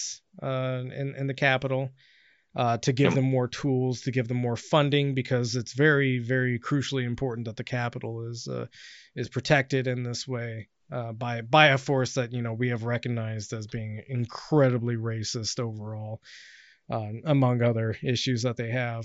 uh, in in the Capitol uh, to give them more tools, to give them more funding, because it's very, very crucially important that the capital is uh, is protected in this way uh, by by a force that you know we have recognized as being incredibly racist overall, uh, among other issues that they have.